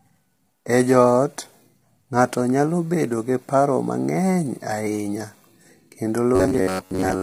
E joot, ng’ato nyalo bedo gi paro mang’eny ahinya, kendo lwenje ok nyal